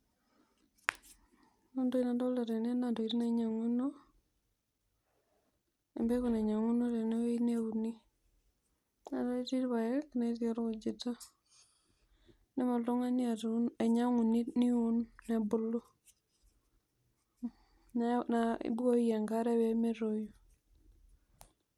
Ore entoki nadolta tene na ntokitin nainyanguno ,embeku nainyanguno tenewueji neuni, na keti rpaek netii orkujita, nelo oltungani ainyangu niun nebulu, neaku nibukoki enkare pemetoyu.